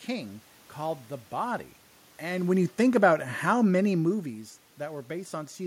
King called The Body. And when you think about how many movies that were based on Stephen